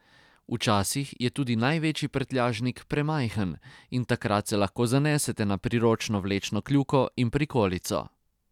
Včasih je tudi največji prtljažnik premajhen in takrat se lahko zanesete na priročno vlečno kljuko in prikolico.